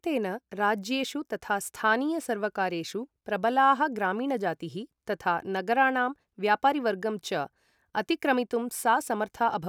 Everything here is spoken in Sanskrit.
एतेन राज्येषु तथा स्थानीय सर्वकारेषु प्रबलाः ग्रामीणजातीः तथा नगराणां व्यापारीवर्गं च अतिक्रमितुं सा समर्था अभवत्।